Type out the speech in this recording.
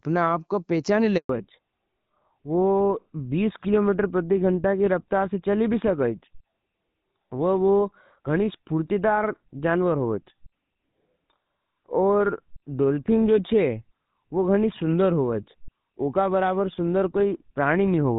अपना आपका पेचानी लेवज। वो बीश किलोमेटर प्रति घंटा के रप्तार से चली भी सगाईच। वो गणी श्पूर्टितार जानवर होवज। और डॉलफिन जो चे, वो गणी सुन्दर होवज। उका बराबर सुन्दर कोई प्राणी ने